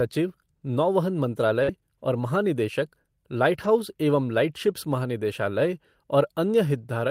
सचिव, नौवहन मंत्रालय और महानिदेशक, लाइटहाउस एवं लाइटशिप्स महानिदेशालय और अन्य हितधारक